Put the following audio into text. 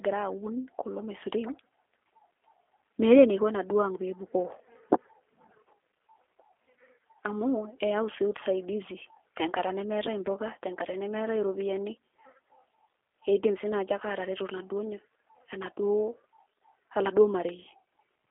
nagira aun kulo maisurin, meeta eniko enaduo ang' pepukuo. Amu eau si usaidizi tenkata nemeetae impuka, tenkata nemeetae iropiyiani, idim si naji ake atareto iladuo nyoo, enaduo, oladuo marei.